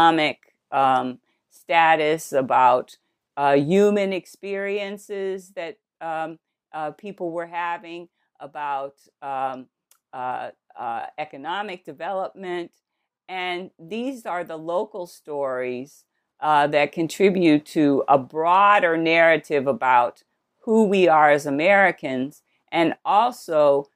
um, status, about uh, human experiences that um, uh, people were having about um, uh, uh, economic development. And these are the local stories uh, that contribute to a broader narrative about who we are as Americans and also